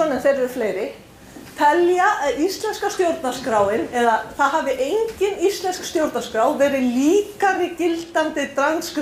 en þeir eru fleiri telja að íslenska stjórnarskráin, eða það hafi engin íslensk stjórnarskrá verið líkari gildandi dranskri